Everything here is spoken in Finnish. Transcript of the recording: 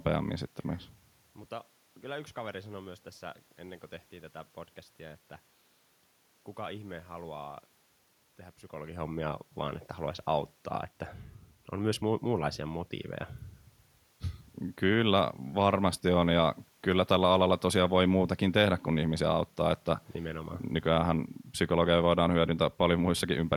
nopeammin sitten myös. Mutta kyllä yksi kaveri sanoi myös tässä, ennen kuin tehtiin tätä podcastia, että kuka ihme haluaa tehdä psykologihommia, vaan että haluaisi auttaa, että on myös mu- muunlaisia motiiveja. Kyllä, varmasti on ja kyllä tällä alalla tosiaan voi muutakin tehdä kuin ihmisiä auttaa, että Nimenomaan. nykyäänhän psykologia voidaan hyödyntää paljon muissakin